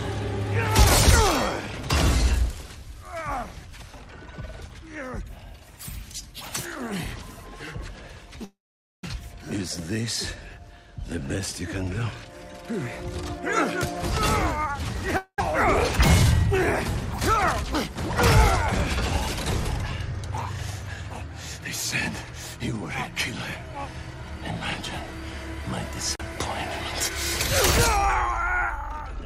Is this the best you can do? They said you were a killer. Imagine my disappointment.